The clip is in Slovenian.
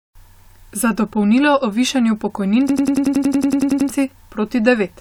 Za dopolnilo o višanju pokojnin poslanci, proti devet.